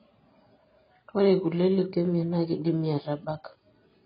Ore kulie leukemia na kidimi atabak.